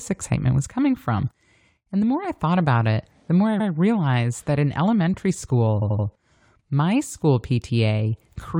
excitement was coming from. And the more I thought about it, the more I realized that in elementary school, my school PTA